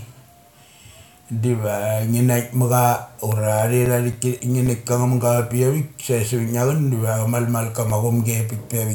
diva ngi nike macha ura athe tha thiki ngi nik ka ngamung ga avapia vik sae sa va gia chun diva cha malmal kama chumgi apik pe va